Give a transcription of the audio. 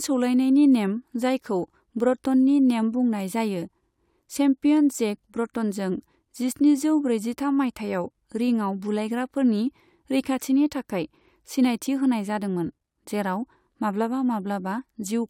सौलायनायनि नेम, जायखौ ब्र'टननि नेम बुंनाय जायो, चेम्पियन जेक ब्र'टनजों जिस्निजौ ब्रैजिथाम मायथाइयाव रिङाव बुलायग्राफोरनि रैखाथिनि थाखाय सिनायथि होनाय जादोंमोन जेराव माब्लाबा माब्लाबा जिउ